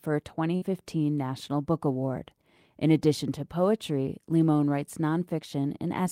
for a 2015 National Book Award. In addition to poetry, Limón writes nonfiction and